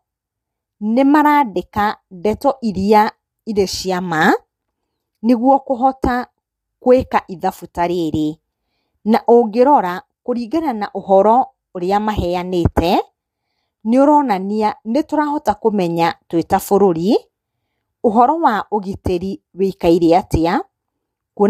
nĩmarandĩka ndeto iria cirĩ cia ma nĩguo kũhota gwĩka ithabu ta rĩrĩ. Na ũngĩrora kũringana na ũhoro ũrĩa maheyanĩte nĩũronania nĩtũrahota kũmenya twĩ ta bũrũri ũhoro wa ũgitĩri wũikarĩte atĩa kuona